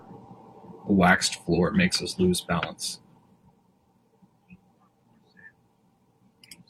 A waxed floor makes us lose balance.